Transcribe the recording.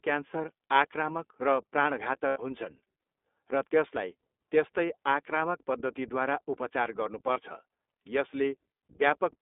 cancer आक्रामक र प्राणघातक हुन्छन् र त्यसलाई त्यस्तै आक्रामक पद्धतिद्वारा उपचार गर्नुपर्छ, यसले व्यापक